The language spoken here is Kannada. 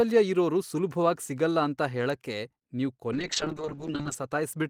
ಇರೋರು ಸುಲ್ಭವಾಗ್ ಸಿಗಲ್ಲ ಅಂತ ಹೇಳಕ್ಕೆ ನೀವ್ ಕೊನೇ ಕ್ಷಣದ್ವರ್ಗೂ ನನ್ನ ಸತಾಯ್ಸ್ಬಿಟ್ರಲ್ಲ.